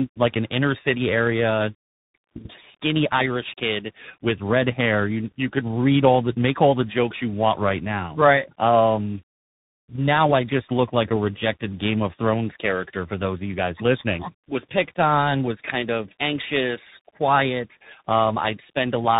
like an inner city area, skinny Irish kid with red hair. You you could read all the make all the jokes you want right now. Right. Um now I just look like a rejected Game of Thrones character for those of you guys listening. was picked on, was kind of anxious, quiet. Um, I'd spend a lot